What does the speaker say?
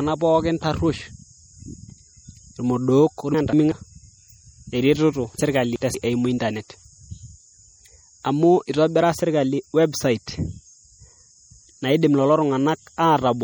pookin tarruesh irmodok orming'anda eretoto tesirkali eimu internet amu itobira sirkali website naidim lolo tung'anak atabol